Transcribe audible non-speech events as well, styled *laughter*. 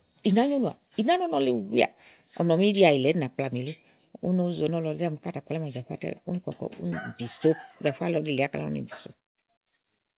ì nàáá nyónùà, ì nàáá nɔ̀ ɔnɔ le wèeà, ɔmi nɔ ni íɖìàyìlɛ̀ ɛɖí nàá kplamì elí úni úni zo nɔ̀lɔ elí, ɔmi ká ɖàa kpalí ámàjafá áka úni kòkò úni bìso *noise* ámàjafá ɔmi ká ɖàa elí bìso.